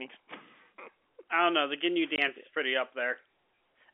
techniques. I don't know. The Ginyu dance is pretty up there.